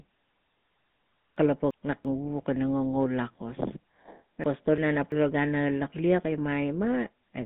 nak kalapang wuk kani wo lakos e naga pon stori ga ima ima e